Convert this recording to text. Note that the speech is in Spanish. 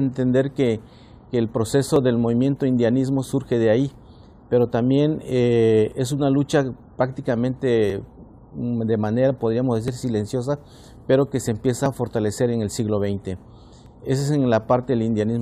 entender que, el proceso del movimiento indianismo surge de ahí, pero también eh, es una lucha prácticamente mm, de manera, podríamos decir, silenciosa pero que se empieza a fortalecer en el siglo XX. Esa es en la parte del indianismo.